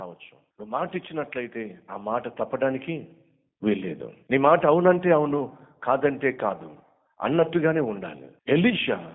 కావచ్చు నువ్వు మాట ఇచ్చినట్లయితే ఆ మాట తప్పడానికి వీల్లేదు నీ మాట అవునంటే అవును కాదంటే కాదు అన్నట్టుగానే ఉండాలి ఎలీషా